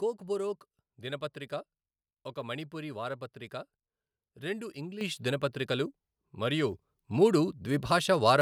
కోక్బోరోక్ దినపత్రిక, ఒక మణిపురి వారపత్రిక, రెండు ఇంగ్లిష్ దినపత్రికలు మరియు మూడు ద్విభాషా